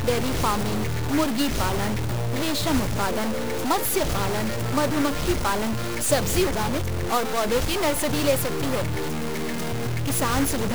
dairy farming मुर्गी पालन रेशम उत्पादन मत्स्य पालन मधुमक्खी पालन सब्जी उगाने और पौधों की नर्सरी ले सकती हो किसान सुविधा